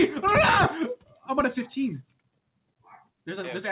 me. I'm on a 15. There's a there's an